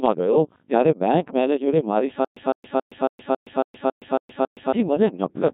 ગયો ત્યારે બેંક મેનેજરે મારી તેનાથી મને નફરત